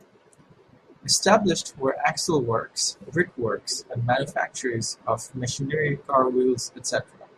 Established were axle works, brickworks, and manufactories of machinery, car wheels, etc.